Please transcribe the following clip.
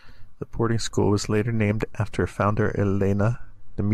The boarding school was later named after founder Elena